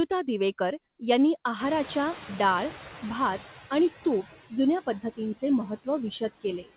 ऋजूता दिवेकर यांनी आहाराच्या डाळ, भात आणि तूप जुन्या पद्धतींचे महत्व विशद केले.